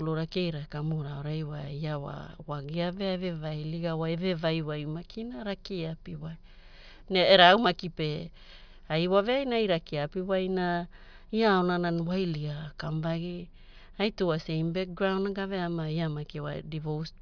keira kamura aorai wa ia wa wagia vea, evevailigawai. Evevaiwai makina raki eapiwai ne era au maki pe ai waveaina ai raki aapiwai na ia aonana wailiga kamuvagi, ai two wa same background na gaveamaio, ia maki wa divorced